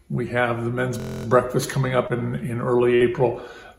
We have the men's breakfast coming up in, in early April.